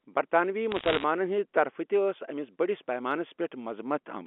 برطانوی مُسلمانَن ہٕنٛدِ طرفہٕ تہِ ٲس أمِس بٔڑِس پیمانَس پٮ۪ٹھ مذمت